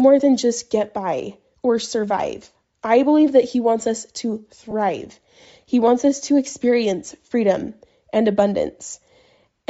more than just get by or survive. I believe that He wants us to thrive. He wants us to experience freedom and abundance.